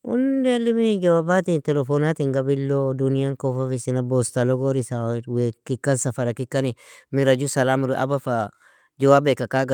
Undelime jawabati in telefonatin gabilo duniyan kofafisina bostalogo risa_wea kikaan safara kikani mira ju salamro aba fa jawabeaka kaga